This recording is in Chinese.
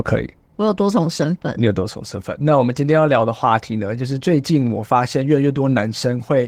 可以。我有多重身份？你有多重身份？那我们今天要聊的话题呢，就是最近我发现越来越多男生会